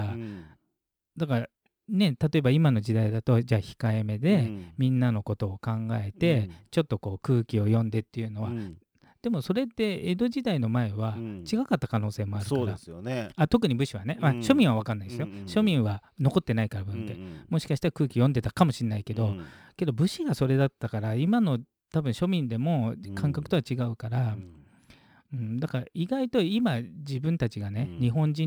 ら、うん、だからね、例えば今の時代だとじゃあ控えめで、うん、みんなのことを考えて、うん、ちょっとこう空気を読んでっていうのは、うでもそれって江戸時代の前は違かった可能性もあるから、うん、そうですよねあ特に武士はね、まあ、庶民は分かんないですよ、うんうん庶民は残ってないから文献、うんうん、もしかしたら空気読んでたかもしれないけど、うん、けど武士がそれだったから今の多分庶民でも感覚とは違うから。うんうん、だから意外と今自分たちがね、日本人